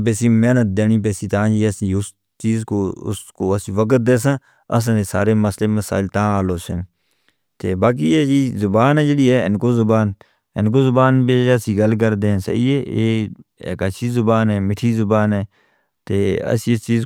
بسیں میں نے دینی بسیدان جیسا چیز کو اس کو واسطے وقت دے سن، اس نے سارے مسئلے مسائل تانے آلو سن۔ باقی یہ جی زبان ہے جی انکو زبان، انکو زبان بھی جیسی گل کر دیں صحیح ہے، یہ ایک اچھی زبان ہے میٹھی زبان ہے، اس چیز